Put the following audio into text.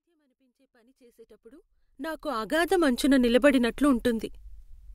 అనిపించే పని చేసేటప్పుడు నాకు అగాధం అంచున నిలబడినట్లు ఉంటుంది.